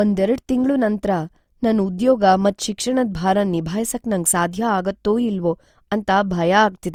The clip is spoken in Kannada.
ಒಂದೆರಡ್ ತಿಂಗ್ಳು ನಂತ್ರ ನನ್ ಉದ್ಯೋಗ ಮತ್ ಶಿಕ್ಷಣದ್ ಭಾರನ್ ನಿಭಾಯಿಸಕ್ ನಂಗ್ ಸಾಧ್ಯ ಆಗುತ್ತೋ ಇಲ್ವೋ ಅಂತ ಭಯ ಆಗ್ತಿದೆ.